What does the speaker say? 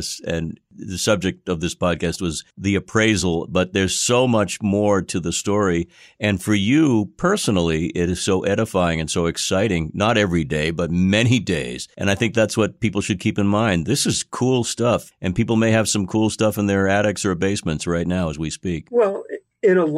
this, and the subject of this podcast was the appraisal, but there's so much more to the story. And for you personally, it is so edifying and so exciting, not every day, but many days. And I think that's what people should keep in mind. This is cool stuff, and people may have some cool stuff in their attics or basements right now as we speak. Well, in a